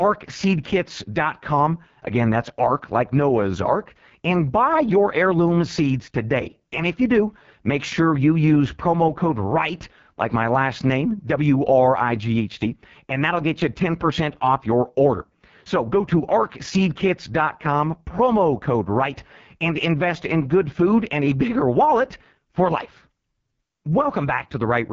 arcseedkits.com. Again, that's arc like Noah's Ark and buy your heirloom seeds today. And if you do, make sure you use promo code WRIGHT, like my last name, W R I G H T, and that'll get you 10% off your order. So go to arcseedkits.com, promo code WRIGHT, and invest in good food and a bigger wallet for life. Welcome back to the Wright